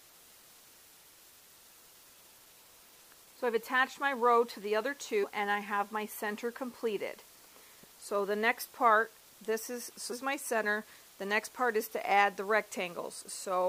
So I've attached my row to the other two and I have my center completed. So the next part, this is, so is my center. The next part is to add the rectangles. So